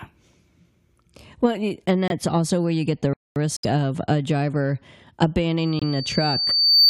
Well, and that's also where you get the risk of a driver abandoning the truck